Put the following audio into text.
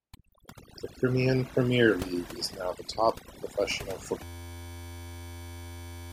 The Crimean Premier League is now the top professional football